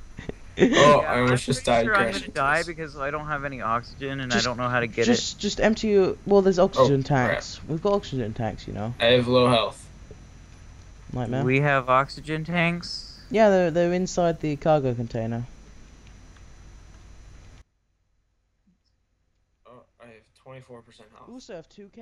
Oh, yeah, I was I'm just dying. Sure I'm gonna die because I don't have any oxygen and just, I don't know how to get just, it. Just empty. your. well, there's oh, oxygen oh, tanks. Crap. We've got oxygen tanks, you know. I have low health. Nightmare. We have oxygen tanks. Yeah, they're they're inside the cargo container. Oh, I have 24% health. We also have 2k